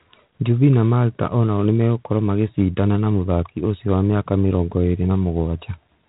Juvi na Malta o nao nĩmegũkorwo magĩcindanĩra mũthaki ũcio wa mĩaka mĩrongo ĩrĩ na mũgwanja.